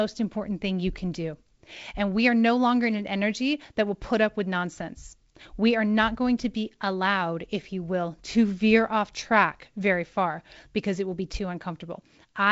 most important thing you can do. And we are no longer in an energy that will put up with nonsense. We are not going to be allowed, if you will, to veer off track very far because it will be too uncomfortable. I